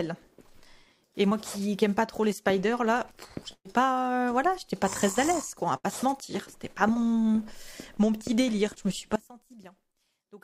Et moi qui n'aime pas trop les spiders, là, j'étais pas, euh, voilà, j'étais pas très à l'aise, quoi, à pas se mentir. C'était pas mon, mon petit délire. Je me suis pas sentie bien. Donc les